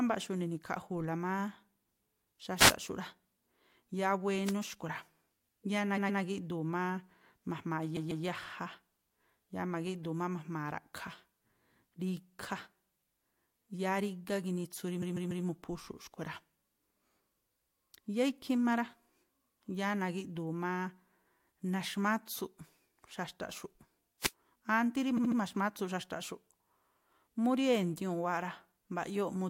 Wámbáꞌxu̱ꞌ ni̱ni̱khaꞌju̱u̱la má xaxtaꞌxu̱ꞌ rá, yáá wénú xkui̱ rá, yáá nagi̱ꞌdu̱u̱ má ma̱jma̱a̱ yaja, yáá magi̱ꞌdu̱u̱ má ma̱jma̱a̱ ra̱ꞌkha̱, ri̱kha. Yáá rígá ginitsu rí mu̱phúxu̱ꞌ xkui̱ rá. Yáá ikhí má rá, yáá nagi̱ꞌdu̱u̱ má naxmátsuꞌ xaxtaꞌxu̱ꞌ, ántí rí ma̱xmátsuꞌ xaxtaꞌxu̱ꞌ, mú rí e̱ndiuu̱n wáa̱ rá, mba̱ꞌyóo̱ꞌ